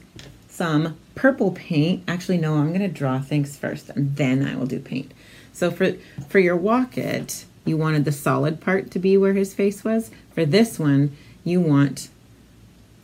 some purple paint. Actually, no, I'm gonna draw things first and then I will do paint. So for, for your Wocket, you wanted the solid part to be where his face was. For this one, you want